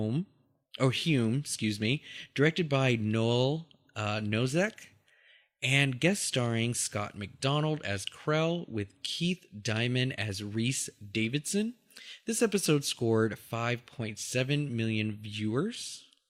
or Hume, excuse me, directed by Noel uh, Nosseck, and guest starring Scott McDonald as Krell with Keith Diamond as Reese Davidson this episode scored 5.7 million viewers.